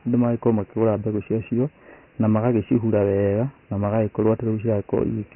Andũ magakorwo makĩgũra mbegũ ciacio na magagĩcihura wega na magagĩkorwo atĩ rĩu ciragĩkorwo